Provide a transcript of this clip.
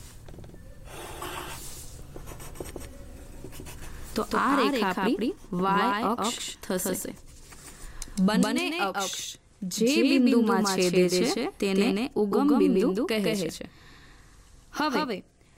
તો આ રેખા આપણી વાય અક્ષ થશે બંને અક્ષ જે બિંદુમાં છેદે છે તેને ઉગમ બિંદુ કહે છે હવે